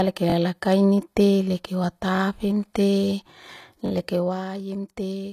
liki lalakainite, liki watafimte liki waayimte